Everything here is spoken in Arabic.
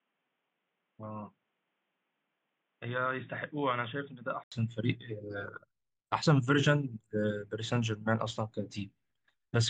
أه هي يستحقوه أنا شايف إن ده أحسن فريق آه، أحسن فيرجن باريس سان جيرمان أصلا كتير بس